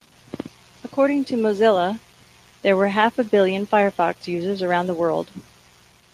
According to Mozilla, there were half a billion Firefox users around the world.